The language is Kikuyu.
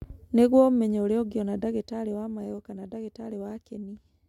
Nĩguo ũmenye ũrĩa ũngĩona ndagĩtarĩ wa magego kana ndagĩtarĩ wa kĩni.